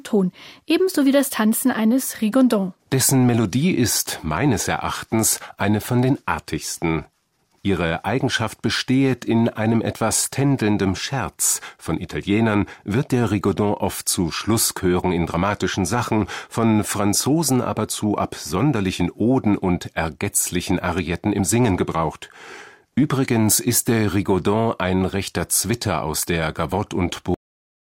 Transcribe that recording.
Ton, ebenso wie das Tanzen eines Rigondon. Dessen Melodie ist meines Erachtens eine von den artigsten. Ihre Eigenschaft besteht in einem etwas tändelndem Scherz. Von Italienern wird der Rigodon oft zu Schlusschören in dramatischen Sachen, von Franzosen aber zu absonderlichen Oden und ergetzlichen Arietten im Singen gebraucht. Übrigens ist der Rigaudon ein rechter Zwitter aus der Gavotte und Borée